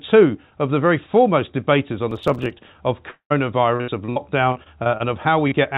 two of the very foremost debaters on the subject of coronavirus, of lockdown, uh, and of how we get